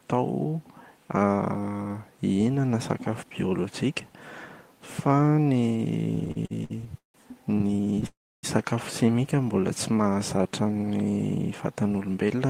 natao hihinana sakafo biolojika, fa ny ny sakafo simika mbola tsy mahazatra ny vatan’olombelona